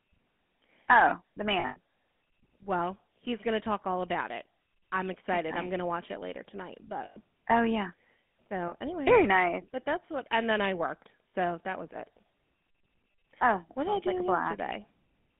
Oh, the man. Well, he's going to talk all about it. I'm excited. Okay. I'm going to watch it later tonight, but Oh yeah. So, anyway, Very nice. But that's what and then I worked. So, that was it. Oh. What did I do like yesterday?